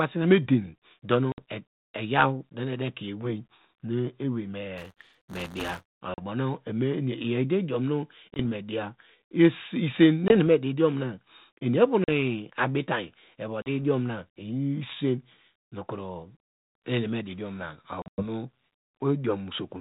mu edeni donu eyaw mekie ewei nuewei midiye oyo obow ne ede ediom nu ewei me diya isen ni evomc didiom na evon abitany, lyinu ise nu evame didiom